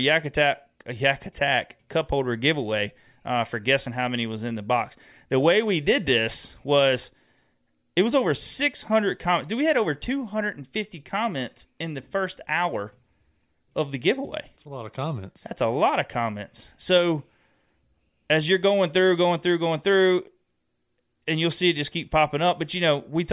Yak Attack Yak Attack cup holder giveaway uh, for guessing how many was in the box. The way we did this was it was over 600 comments. Dude, we had over 250 comments in the first hour of the giveaway. That's a lot of comments. That's a lot of comments. So as you're going through, going through, going through, and you'll see it just keep popping up. But you know, we